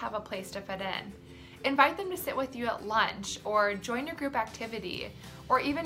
have a place to fit in. Invite them to sit with you at lunch or join your group activity or even